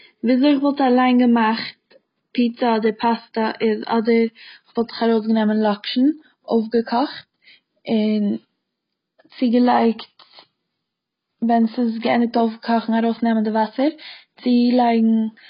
ווי אזוי כ'וואלט אליין געמאכט פיצא אדער פאסטא איז אדער וואלט איך ארויס גענומען לאקשן, אויפגעקאכט און צוגעלייגט ווען ס'איז געענדיגט אויפקאכן ארויסנעמען די וואסער, צולייגן